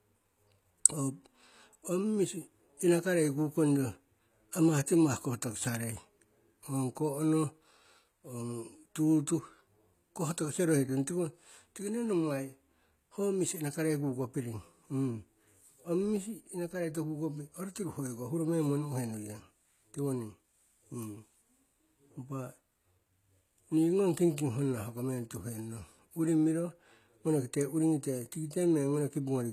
ong misi inakarei kukongyo amah timah koh tokisarei, ong ko'ono, ong tutu, koh tokisorohe tong, tiko, tiko nne nommai ho misi inakarei kukopiring. ong misi inakarei toku kukopi'i orutiru hoiko huro memmo nu'uhe nuiyong. Tiwoning, impa ni ngong kingking honna hoko meng tuhenong, uri miro, gonokite uri ngite, tikite meng ngono kipugori